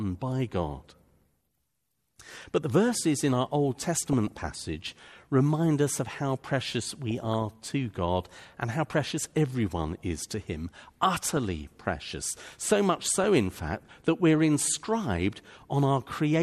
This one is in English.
by God. But the verses in our Old Testament passage remind us of how precious we are to God and how precious everyone is to Him. Utterly precious. So much so, in fact, that we're inscribed on our Creator's